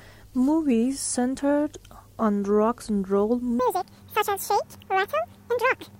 Movies centered on rock 'n roll music such as Shake, Rattle and Rock!